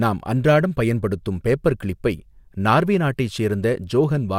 நாம் அன்றடம் பயன்படுத்தும் பேப்பர் கிளிப்பை நார்வே நாட்டைச் சேர்ந்த ஜோஹன்